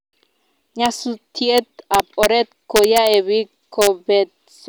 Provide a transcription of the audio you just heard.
nyasutiet ab oret ko yae piik ko pet